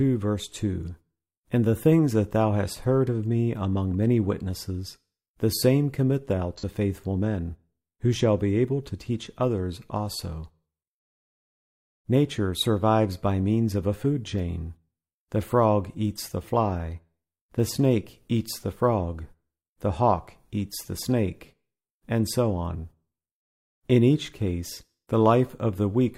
2 verse 2, "And the things that thou hast heard of me among many witnesses, the same commit thou to faithful men, who shall be able to teach others also." Nature survives by means of a food chain. The frog eats the fly, the snake eats the frog, the hawk eats the snake, and so on. In each case, the life of the